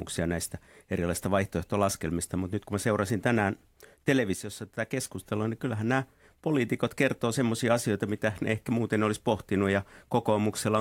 näistä erilaisista vaihtoehtolaskelmista, mutta nyt kun mä seurasin tänään televisiossa tätä keskustelua, niin kyllähän nämä – poliitikot kertoo semmoisia asioita, mitä ne ehkä muuten olisi pohtinut ja kokoomuksella on